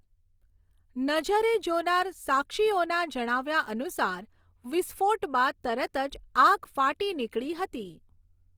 નજરે જોનાર સાક્ષીઓના જણાવ્યા અનુસાર વિસ્ફોટ બાદ તરત જ આગ ફાટી નીકળી હતી.